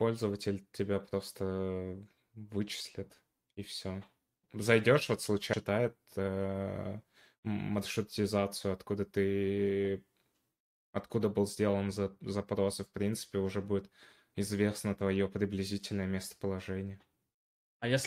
пользователь, тебя просто вычислят, и все. Зайдешь вот случайно считает э, маршрутизацию, откуда ты откуда был сделан за, запрос, и в принципе уже будет известно твое приблизительное местоположение. А если